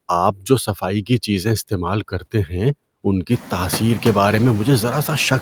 آپ جو صفائی کی چیزیں استعمال کرتے ہیں ان کی تاثیر کے بارے میں مجھے ذرا سا شک